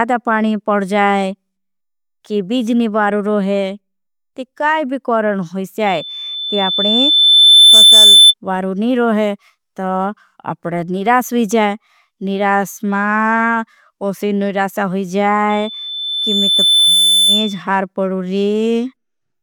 जादा पानी पड़ जाए। की बीज नहीं वारू रोहे काई विकोरन होईशे ती आपने। फसल वारू नहीं रोहे तो अपने निरास होईजाए निरास। मां ओसे निरासा होईजाए की मित खुणेज हार पड़ूरी।